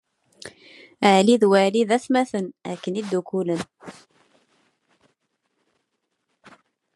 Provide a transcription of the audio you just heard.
Ad nenheṛ arma d London.